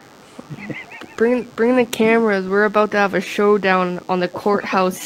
Bring bring the cameras. We're about to have a showdown on the courthouse